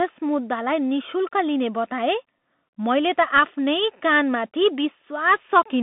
यस मुद्दालाई निःशुल्क लिने बताए, मैले त आफ्नै कानमाथि विश्वास सकिनँ।